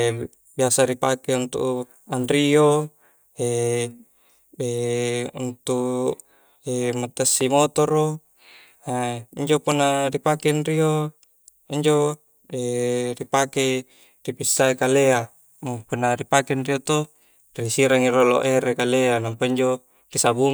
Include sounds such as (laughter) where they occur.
(hesitation) biasa ripake untuk anrio (hesitation) untuk matassi motoro, (hesitation) injo punna ripeke nrio injo (hesitation) ri pakei ri bissai kalea (hesitation) punna ri pake anrio to ri sirangi rolo erekalea nampa injo risabungi